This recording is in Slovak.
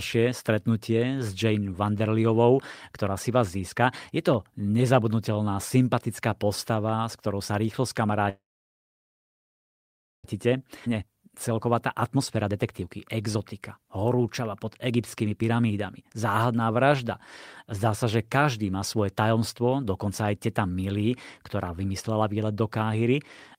ďalšie stretnutie s Jane Vanderliovou, ktorá si vás získa. Je to nezabudnutelná, sympatická postava, s ktorou sa rýchlo skamarátite. vtiahne celková tá atmosféra detektívky, exotika, horúčava pod egyptskými pyramídami, záhadná vražda. Zdá sa, že každý má svoje tajomstvo, dokonca aj teta Milí, ktorá vymyslela výlet do Káhyry.